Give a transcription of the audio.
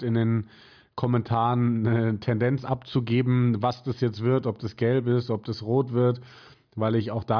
in den Kommentaren eine Tendenz abzugeben, was das jetzt wird, ob das gelb ist, ob das rot wird, weil ich auch da